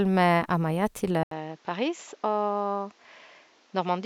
med Amaya til Paris og Normandie